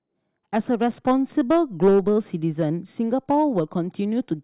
as a responsible global citizen Singapore will continue to